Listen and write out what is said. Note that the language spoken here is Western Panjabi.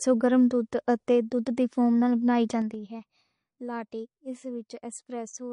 نال گرم دودھ تے جھاگ نال بنائی جاندی ہے۔ لاٹے وچ ایسپریسو